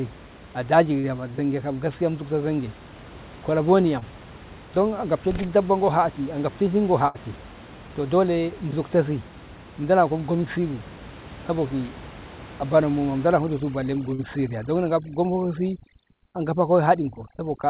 si ada jiire amma zonge kam gaskiya mu zukte zonge kola boni yam dan a gafshinti dabba hati a gafshenti ngo hati to dole mu zukte si mu dolanko gomi ki si bu sabo si a banan mu ma mu dolanko gomi ki si bu balle a riya dan na ngo gomanko ki si a gafako a haɗinko sabo ka'a